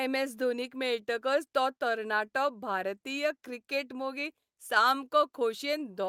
M. S धोनीक मेळटकच तो तरणाटो भारतीय क्रिकेट मोगी सामको खोशयेन